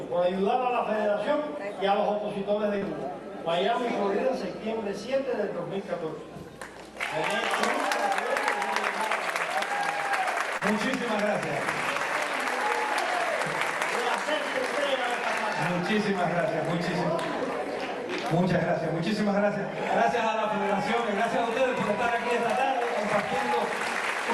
por ayudar a la federación y a los opositores de Cuba. Miami, Florida, septiembre 7 del 2014. Muchísimas gracias. Muchísimas gracias, muchísimas. Muchas gracias, muchísimas gracias. Gracias a la federación gracias a ustedes por estar aquí esta tarde compartiendo